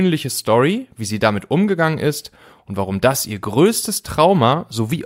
Story, wie sie damit umgegangen ist und warum das ihr größtes Trauma sowie